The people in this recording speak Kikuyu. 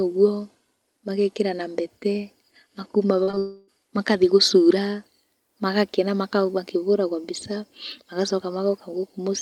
ũguo, magekĩrana mbete makoima bau, makathiĩ gũcũra magakena makĩbũragwa mbica magocoka magoka gũkũ muciĩ,